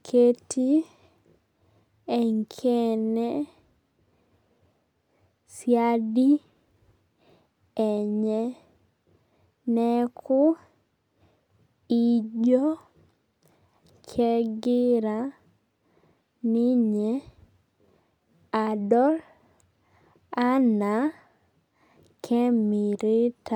ketii enkeene siadi enye. Neeku ijo kegira ninye adol anaa kemirita